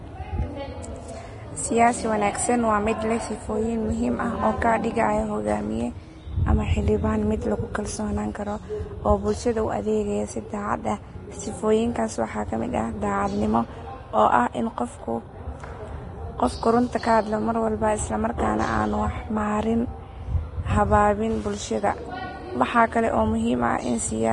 Siyasi wanaagsani waa mid leh sifooyin muhiim ah oo ka dhigaya hoggaamiye ama xildhibaan mid lagu kalsoonaan karo oo bulshada u adeegaya si daacad ah. Sifooyinkaasi waxaa ka mid ah daacadnimo oo ah in qofku runta hadlo mar walba isla markaana aanuu wax marin habaabin bulshada. Waxaa kale oo muhiim ah in